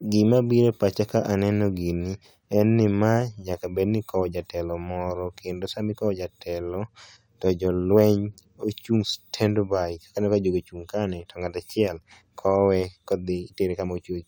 Gima bire pacha ka aneno gini en ni ma nyaka bed ni ikowo jatelo moro kendo sama ikowo jatelo to jolweny ochung' stand by kaka eneno jogi oacheng' kae ni to ng'at achiel kowe kodhi tere kama odhi